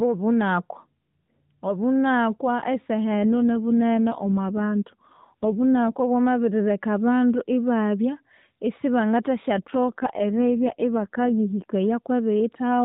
byobunakwa. Obunakwa esaha enu nibunene omwabandu, obunakwa bwamabirireka abandu ibabya isibangathasyathoka eribya ibakayihikayaku ebiyithawa